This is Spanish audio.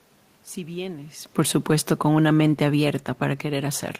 si vienes, por supuesto, con una mente abierta para querer hacerlo.